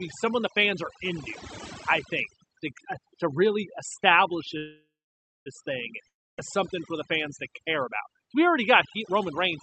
be someone the fans are into. I think to uh, to really establish this thing as something for the fans to care about. So we already got he, Roman Reigns